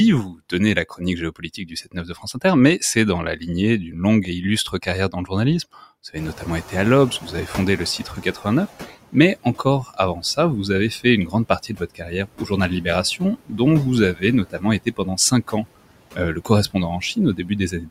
dit, vous tenez la chronique géopolitique du 7-9 de France Inter, mais c'est dans la lignée d'une longue et illustre carrière dans le journalisme. Vous avez notamment été à l'Obs, vous avez fondé le site Rue 89, mais encore avant ça, vous avez fait une grande partie de votre carrière au journal Libération, dont vous avez notamment été pendant 5 ans euh, le correspondant en Chine au début des années